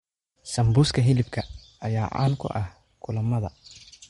Sambuuska hilibka ayaa caan ku ah kulamada.